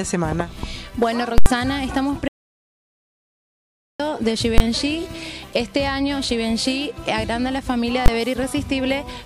semana? Bueno, Roxana, estamos de Givenchy. Este año Givenchy agranda la familia de Ver Irresistible